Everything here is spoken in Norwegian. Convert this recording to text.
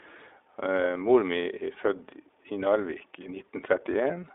Mor mi er født i Narvik i nitten trettien.